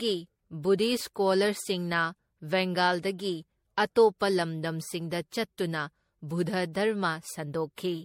Buddhist ꯁ꯭ꯀꯣꯂꯔꯁꯤꯡꯅ ꯕꯦꯡꯒꯥꯜꯗꯒꯤ ꯑꯇꯣꯞꯄ ꯂꯝꯗꯝꯁꯤꯡꯗ ꯆꯠꯇꯨꯅ ꯕꯨꯙ ꯙꯔꯃ ꯁꯟꯗꯣꯛꯈꯤ꯫